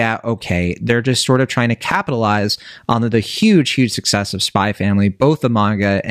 okay, they're just sort of trying to capitalize on the, the, huge, huge success of Spy Family, both the manga